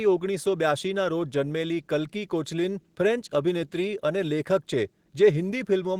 ઓગણીસસો બ્યાશીના રોજ જન્મેલી કલ્કી કોચલિન ફ્રેન્ચ અભિનેત્રી અને લેખક છે જે હિન્દી ફિલ્મોમાં